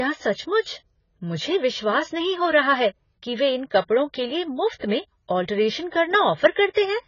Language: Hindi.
क्या सचमुच? मुझे विश्वास नहीं हो रहा है कि वे इन कपड़ों के लिए मुफ्त में ऑल्टरेशन करना ऑफ़र करते हैं!